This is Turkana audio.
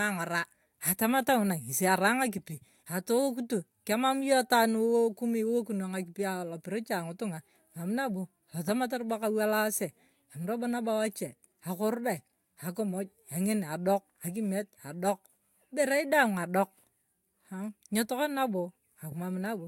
na ng'oraa atomataa ng'unae ngesi arai naakipii atowokutu kemam iyong itaani kumi naa iwokinoo ng'akipii aloperehio ang'itungaa emum nabo loto tomat kawalasee emam roboo wache akoro dae akimuj ng'engin adok akimet adok ng'ebereii adok ng'o tokana nabo emama nabo.